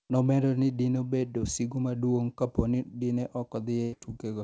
nomedoni dine obedo sigu maduong kaponi dine oko dhie e tuke go